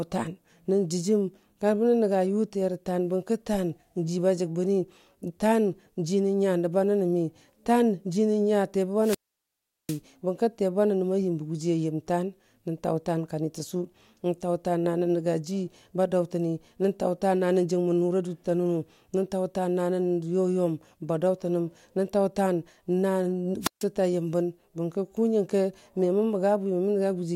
tan nən dəjim karbənə nənga yʊte tan, bərə ki tan nji ba jəgbəni, tən nji nən nya a nəbbq nənəm tan nji nən nya tebəba bərə ki tebə ba nənəm a yəmbə gʊji a yən tan nən tau tan kani tusu nən tau tan na nən nənga ji ba dautani nan tau tan nan jagman nur a dutata nanu nan tau tan na nan yoyomba dauta nan nan tautan na ta a yamban baraki ku nyanke ma man maga bwi, me man nanga guji